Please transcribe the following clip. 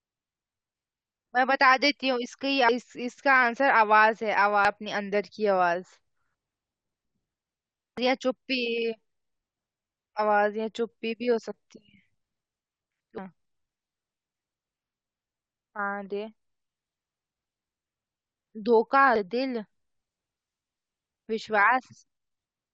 मैं बता देती हूँ इसकी इस इसका आंसर आवाज है आवाज अपने अंदर की आवाज या चुप्पी आवाज या चुप्पी भी हो सकती है हाँ दे धोखा दिल विश्वास